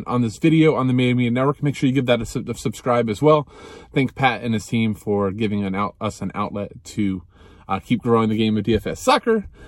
on this video on the Made Media Network. Make sure you give that a, su- a subscribe as well. Thank Pat and his team for giving an out- us an outlet to uh, keep growing the game of DFS soccer.